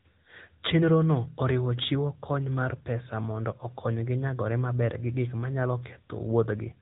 Chenrono oriwo chiwo kony mar pesa mondo okonygi nyagore maber gi gik manyalo ketho wuodhgi.